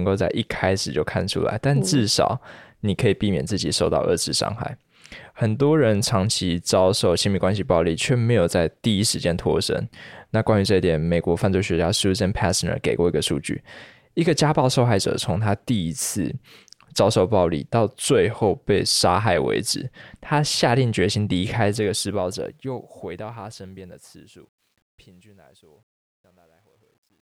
够在一开始就看出来，但至少你可以避免自己受到二次伤害。很多人长期遭受亲密关系暴力，却没有在第一时间脱身。那关于这一点，美国犯罪学家 Susan Passner 给过一个数据：一个家暴受害者从他第一次遭受暴力到最后被杀害为止，他下定决心离开这个施暴者又回到他身边的次数。平均来说，这样来来回回是